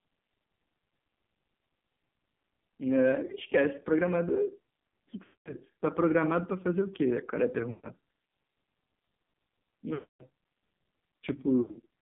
É, esquece, programador, o que que tá programado para fazer o quê? O cara ia perguntar. tipo,